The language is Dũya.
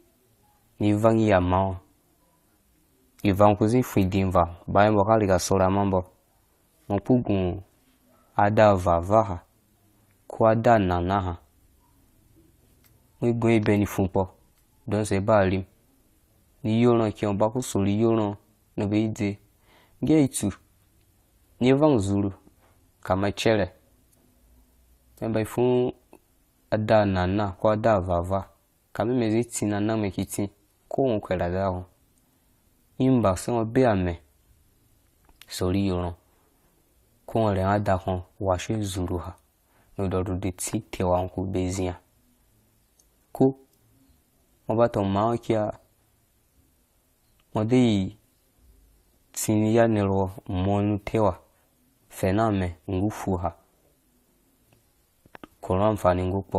Ni ivang yiha maaɔ ivang yɛngɔ kuzi fũ diĩ vaa baya mbɔ ka riga sorh amaambɔ ngɔ kpu gu adaa avaa ha ko adaa anaa naaha ngɔ guɔ ibɛn fũ kpo donse ba arhim ni yor ngɔ ikei baku sorhi iyor ngɔ nu be dze ngge itsu ni vang izurhu kama cɛrɛ mɛn ba fu adaa naa ko adaa avaa vaa kame mɛn zi tsi na nang mɛn ki tsi ko ngɔ kwer adak ngɔ sei ngɔ be amɛ sorhigor ngo ko ngɔ be amɛ sorhiyɔr ngɔ ko ngɔ rhenga adak ngɔ washu zurhu nu dɔrhude tsi uteu ha ngɔ ku be zia ko ngɔ bat tɔng mabɔ aki ha ngɔ de tsi nu nerwɔ mɔ nu uteu ha fɛna amɛ nggu ufuha korha amfani nggu kpɔ